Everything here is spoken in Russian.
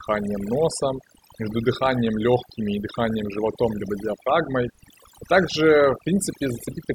дыханием носом, между дыханием легкими и дыханием животом либо диафрагмой – а также, в принципе, зацепить